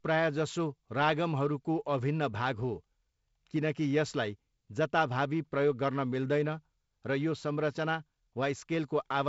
प्रायजसो रागम्हरूको अभिन्न भाग हो, किनकि यसलाई जताभावी प्रयोग गर्न मिल्दैन र यो संरचना वा स्केलको